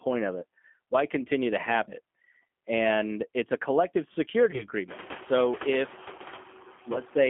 point of it? Why continue to have it? And it's a collective security agreement. So if let's say